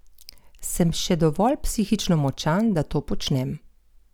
Sem še dovolj psihično močan, da to počnem?